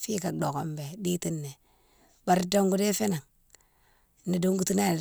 fi ka doké bé, détine né, bari dongou dé fénan no dongoutina ni